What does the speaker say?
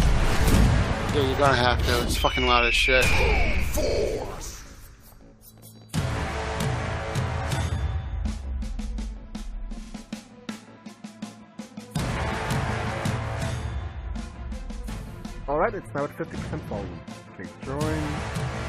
Yeah, you're gonna have to. It's fucking loud as shit. Four. Alright, it's now at 50% volume. Okay, join. And